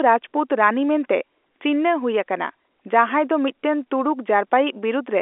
ᱨᱟᱡᱽᱯᱩᱛ ᱨᱟᱹᱱᱤ ᱢᱮᱱᱛᱮ ᱪᱤᱱᱦᱟᱹ ᱦᱩᱭ ᱟᱠᱟᱱᱟ, ᱡᱟᱦᱟᱸᱭ ᱫᱚ ᱢᱤᱫᱴᱟᱝ ᱛᱩᱲᱩᱠ ᱡᱟᱨᱯᱟᱭᱤᱡ ᱵᱤᱨᱩᱫᱷ ᱨᱮ